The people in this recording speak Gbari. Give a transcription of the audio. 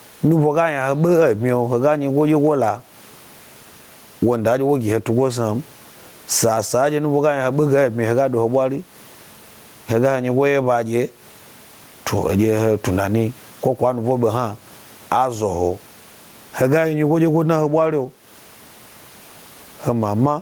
nubo ga yna he bi e bmyi’o hhe ga nyigo dyego la wanda nɗye wo gi he tugosna yna, sasa nɗye nuɓo ga yna he bi ge e bmyio yna he ga do he ɓwari, he ga he nyigo wyeba ɗye wye, to, eɗye he tunani ko kwa he nubo ga yna he bi ge e bmyi’o yna, he ga ɗo he ɓwari, he ga he nyigo wye ba ɗye wye, to eɗye he tunani ko kwa he nubo biyna a zo he. He ga yi nyigo ɗye go dna e he ɓwari. he mama,